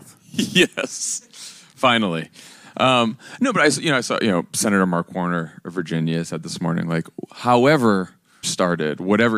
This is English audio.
yes, finally. Um, no, but I, you know, I saw, you know, Senator Mark Warner of Virginia said this morning, like, however started, whatever